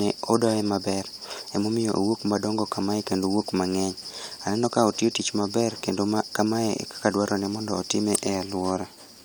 odoye maber. Emomiyo owuok madongo kamae kendo owuok mang'eny. Aneno ka otiyo tich maber kendo ma kamae ekaka dwarore mondo otime e alwora